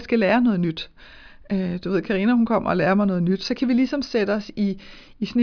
skal lære noget nyt. Øh, du ved, Karina hun kommer og lærer mig noget nyt, så kan vi ligesom sætte os i, i sådan